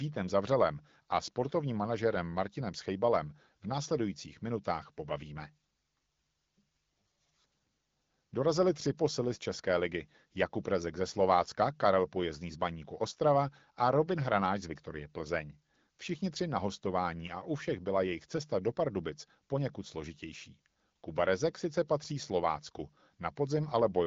Vítem Zavřelem a sportovním manažerem Martinem Schejbalem v následujících minutách pobavíme. Dorazili tři posily z České ligy. Jakub Rezek ze Slovácka, Karel Pojezdný z Baníku Ostrava a Robin Hranáč z Viktorie Plzeň. Všichni tři na hostování a u všech byla jejich cesta do Pardubic poněkud složitější. Kuba Rezek sice patří Slovácku, na podzim ale bojoval